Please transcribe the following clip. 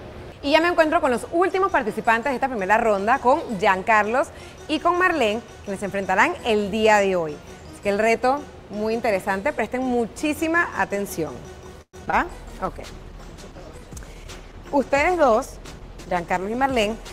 Y ya me encuentro con los últimos participantes de esta primera ronda, con Giancarlos Carlos y con Marlene, quienes se enfrentarán el día de hoy. Así que el reto, muy interesante, presten muchísima atención. ¿Va? Ok. Ustedes dos, Giancarlos Carlos y Marlene,